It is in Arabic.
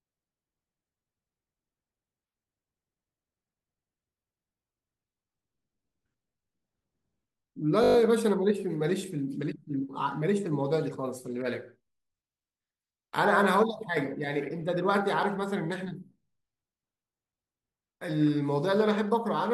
لا يا باشا انا ماليش في ماليش في ماليش في ماليش في المواضيع دي خالص خلي بالك انا انا هقول لك حاجه يعني انت دلوقتي عارف مثلا ان احنا المواضيع اللي انا بحب اقرا